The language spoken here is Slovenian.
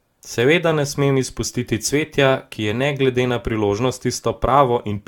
Seveda ne smem izpustiti cvetja, ki je ne glede na priložnost tisto pravo in